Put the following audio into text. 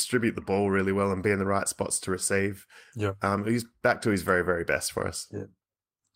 distribute the ball really well and be in the right spots to receive. Yeah. Um, he's back to his very, very best for us. Yeah.